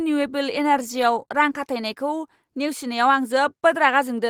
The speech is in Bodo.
रिनिउएबोल एनार्जियाव रां खाथायनायखौ नेवसिनायाव आं जोबोद रागा जोंदों।